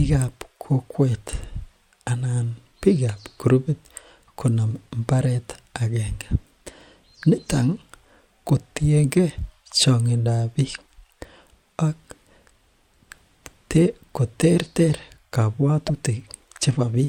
biikab kokwet anan biikab gurupit konom mbaret agenge nitoni kotiengee chonkidoab biik ak koterter kabwotutik chebo biik